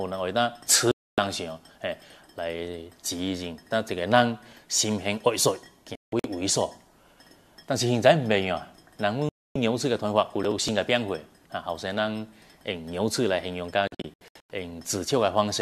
能为呾慈人想，哎，来指认当一个人心狠恶碎，行为猥琐，但是现在唔一样，人们牛次嘅看法有了新嘅变化。啊，后生人用牛鼠来形容家己，用自嘲嘅方式，